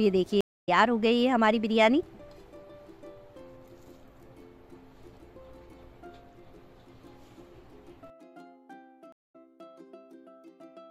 ये देखिए तैयार हो गई है हमारी बिरयानी